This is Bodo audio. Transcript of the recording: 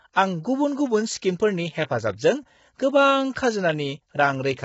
आं गुबुन गुबुन स्किमफोरनि हेफाजाबजों गोबां खाजोनानि रां रैखा